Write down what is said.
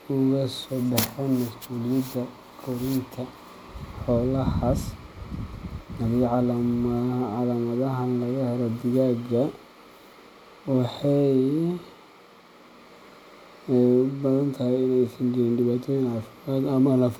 uga soo baxeen masuuliyadda korinta xoolahaas. Haddii calaamadahan laga helo digaagga, waxay u badan tahay in aysan jirin dhibaatooyin caafimaad ama